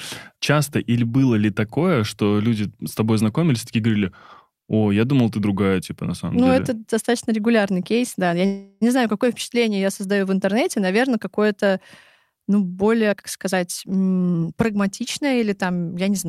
Часто или было ли такое, что люди с тобой знакомились, такие говорили, о, я думал, ты другая, типа, на самом ну, деле. Ну, это достаточно регулярный кейс, да. Я не знаю, какое впечатление я создаю в интернете. Наверное, какое-то ну, более, как сказать, прагматичное или там, я не